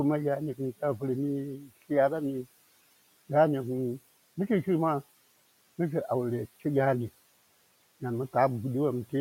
kuma yani gən cha vərmi tlyagəni yani gən mə shishi ma mə fi aure tə yani daŋ mə ka:b guɗi wopm tə